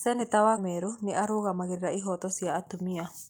Seneta wa Meru nĩ arũgamagĩrĩra ĩhooto cia atumia.